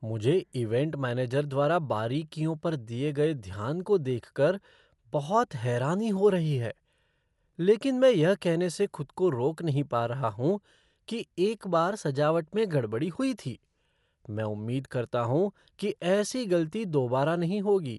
मुझे event manager द्वारा बारीकियों पर दिए गए ध्यान को देख कर बहुत हैरानी हो रही है, लेकिन मैं यह कहने से खुद को रोक नहीं पा रहा हूँ कि एक बार सजावट में गड़बड़ी हुई थी। मैं उम्मीद करता हूँ कि ऐसी गलती दोबारा नहीं होगी।